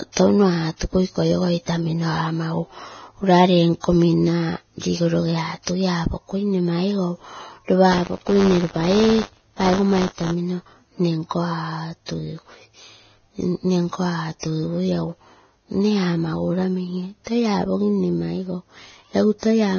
goo ikoi ogo itamino apagu ura lenkoo mina rigonoge atugi. Nne apokui nne maigou. Nne ropa apokui nne ropa ee paigoma itamino nego atugigui, nne amagu ura minge toi apogim maigou egu toi